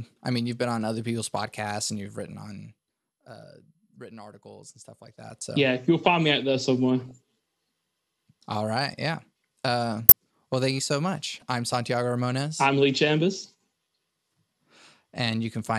I mean, you've been on other people's podcasts and you've written on, uh, written articles and stuff like that. So yeah, you'll find me out there somewhere. All right. Yeah. Uh, well, thank you so much. I'm Santiago Ramones. I'm Lee Chambers. And you can find